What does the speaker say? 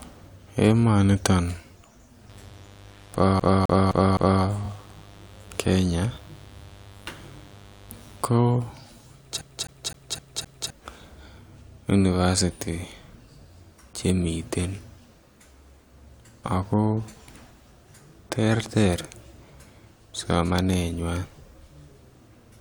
emoni bo Kenya ko university chemiten ago terter somanenywan